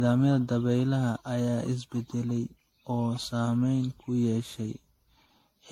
Nidaamyada dabaylaha ayaa isbedelay oo saameyn ku yeeshay